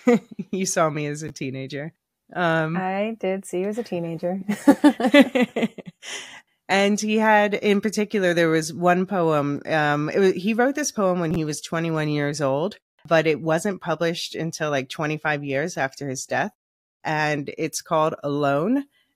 you saw me as a teenager. Um, I did see you as a teenager. and he had, in particular, there was one poem. Um, was, he wrote this poem when he was 21 years old, but it wasn't published until like 25 years after his death. And it's called Alone.